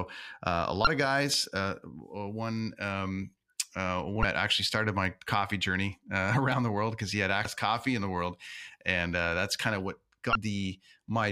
uh, a lot of guys uh, one um, uh, one met actually started my coffee journey uh, around the world because he had access best coffee in the world, and uh, that's kind of what the my